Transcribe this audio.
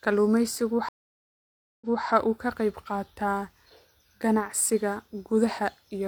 Kalluumaysigu waxa uu ka qayb qaataa ganacsiga gudaha iyo